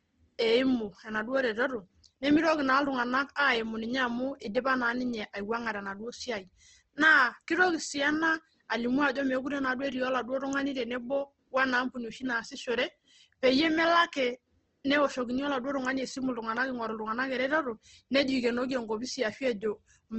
naa keliki sii ena ajo meekure etii ele tungani esiai peemookure ake ewoshoki iltunganak esimu ingoru enaduo eretoto eimu enaduoo ampuni nejo ikenoki enkopisi ashuu